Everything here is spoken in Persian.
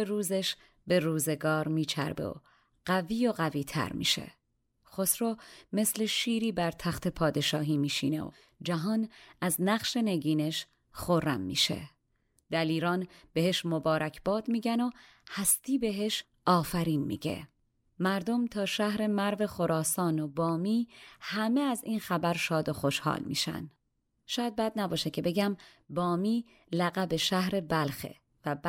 روزش به روزگار میچربه و قوی و قوی تر میشه. خسرو مثل شیری بر تخت پادشاهی میشینه و جهان از نقش نگینش خورم میشه. دلیران بهش مبارک باد میگن و هستی بهش آفرین میگه. مردم تا شهر مرو خراسان و بامی همه از این خبر شاد و خوشحال میشن. شاید بد نباشه که بگم بامی لقب شهر بلخه و